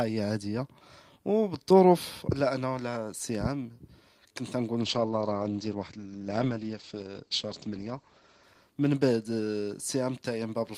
هي هديه وبالظروف لا انا ولا سي عام كنت نقول ان شاء الله راه ندير واحد العمليه في شهر 8 من بعد آه، سي عم تاعي من باب